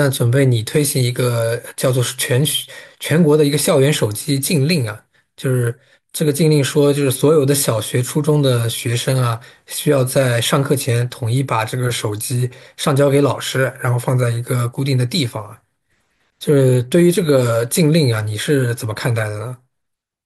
像准备拟推行一个叫做是全学全国的一个校园手机禁令啊，就是这个禁令说，就是所有的小学、初中的学生啊，需要在上课前统一把这个手机上交给老师，然后放在一个固定的地方啊。就是对于这个禁令啊，你是怎么看待的呢？